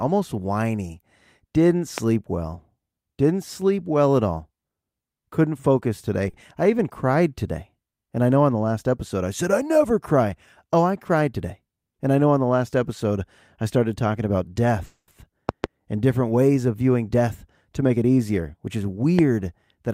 almost whiny. Didn't sleep well. Didn't sleep well at all. Couldn't focus today. I even cried today. And I know on the last episode I said I never cry. Oh, I cried today. And I know on the last episode I started talking about death and different ways of viewing death to make it easier, which is weird that